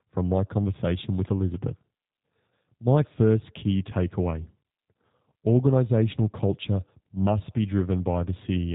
from my conversation with Elizabeth. My first key takeaway organisational culture must be driven by the CEO.